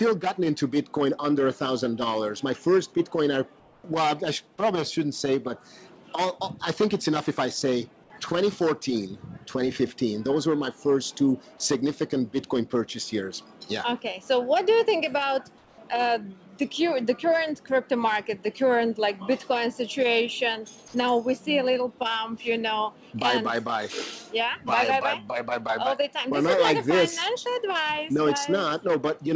still gotten into Bitcoin under a thousand dollars. My first Bitcoin, I well, I probably shouldn't say, but I'll, I think it's enough if I say 2014, 2015. Those were my first two significant Bitcoin purchase years. Yeah. Okay. So, what do you think about uh, the, cu- the current crypto market, the current like Bitcoin situation. Now we see a little pump, you know. Buy, buy, buy. Yeah, buy, buy, buy, buy, buy, buy. All the time. Well, this not is like this. financial advice. No, it's not. No, but you